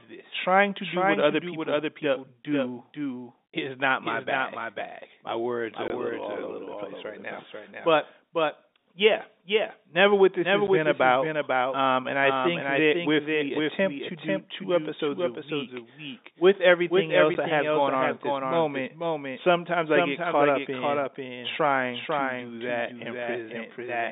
this. Trying to do what other people do, do is not my bag my words are a little all over the place right now. But yeah, never what this has been about. Um, and I think that with the attempt to do two episodes a week, with everything else I have going on at this moment, sometimes I get caught up in trying to do that and present that,